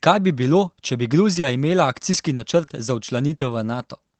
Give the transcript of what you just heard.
kaj bi bilo, če bi Gruzija imela akcijski načrt za včlanitev v Nato?